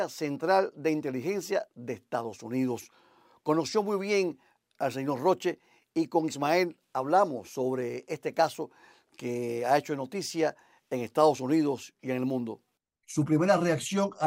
Central de Inteligencia de Estados Unidos. Conoció muy bien al señor Roche y con Ismael hablamos sobre este caso que ha hecho noticia en Estados Unidos y en el mundo. Su primera reacción